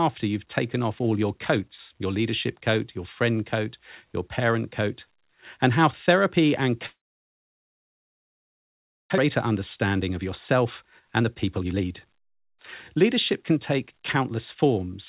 after you've taken off all your coats your leadership coat, your friend coat, your parent coat. And how therapy and coaching greater understanding of yourself and the people you lead. Leadership can take countless forms.